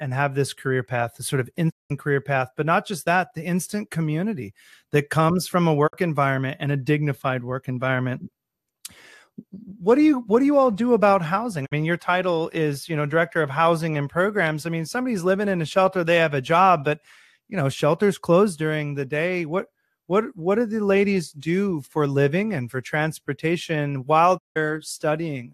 and have this career path, the sort of instant career path, but not just that, the instant community that comes from a work environment and a dignified work environment what do you what do you all do about housing? mean, your title is you know director of housing and programs. I mean, somebody's living in a shelter, they have a job, but you know shelters close during the day. What what what do the ladies do for living and for transportation while they're studying?